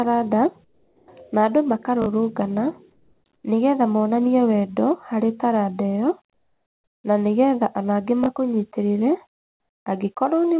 taranda na andũ makarũrũngana nĩgetha monanie wendo harĩ taranda ĩyo na nĩgetha ona angĩ makũnyitĩrĩre, angĩkorwo nĩ